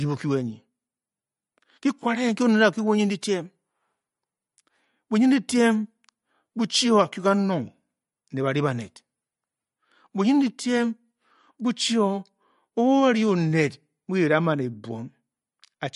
oqule ye ke kudle baku le bo yen letem bayen letem bo chibor a kue ka nor le ba le ba nel bo yen letem bo chi or o le o'nel e nu oria mani bim ar